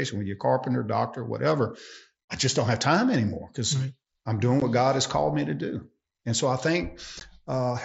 whether you're carpenter, doctor, whatever, I just don't have time anymore because right. I'm doing what God has called me to do. And so I think uh,